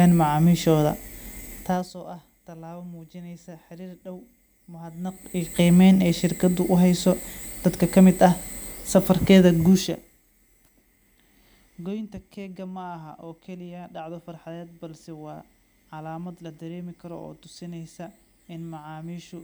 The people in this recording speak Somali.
macamishoda tas oo ah talaba mujineysa xarir daw mahad naq qeymeyn ey shikada u hayso dadka kamid ah safarkeda gusha gointa kega mahan o kaliya dacdo farxad balse wacalamad ladarekaro o tusineysa in macamishu